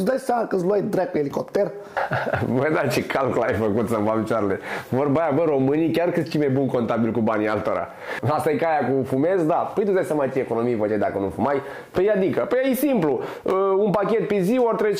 dai seama că îți luai drept elicopter? Băi, da, ce calcul ai făcut să-mi fac picioarele. Vorba aia, bă, românii chiar că cine mai bun contabil cu banii altora. Asta e ca aia cu fumez, da. Păi tu dai seama ce economii făceai dacă nu fumai. Păi adică, păi e simplu. Uh, un pachet pe zi, ori